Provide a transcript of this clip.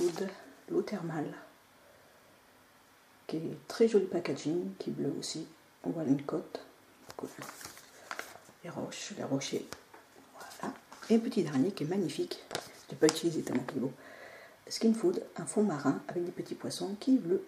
Food, l'eau thermale, qui est très joli packaging, qui est bleu aussi. On voit une côte, les roches, les rochers. Voilà. Et un petit dernier qui est magnifique. Je ne pas utiliser tellement qu'il est beau. Skin Food, un fond marin avec des petits poissons qui est bleu.